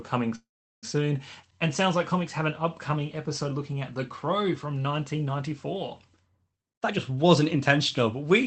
coming soon, and Sounds Like Comics have an upcoming episode looking at The Crow from 1994. That just wasn't intentional, but we